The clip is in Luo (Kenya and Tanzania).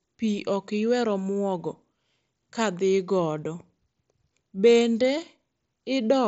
pi ok ywer omuogo ka dhi godo. Bende idoyo